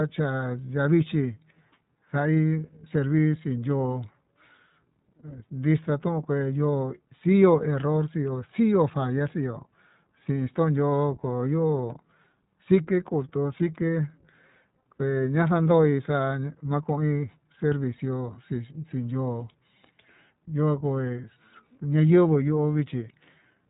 cha vichi'í, kai servicio sin yo'ó ndixa ton kueyo xiu erorxio xio fayaxió xintoyo koyo'ó, xike koto xike kue naxandoí xa'a makoin servicio he xinyo'ó yo'ó kueí ñayenguo yo'ó vichí